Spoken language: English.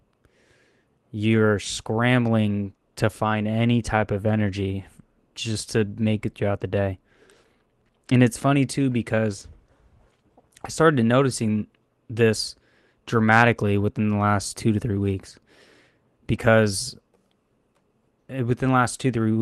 you're scrambling to find any type of energy just to make it throughout the day. And it's funny too because I started noticing this dramatically within the last two to three weeks because eh, within the last two three